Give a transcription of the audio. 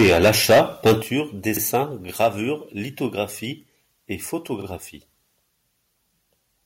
à l'achat peintures, dessins, gravures, lithographies, et photographies.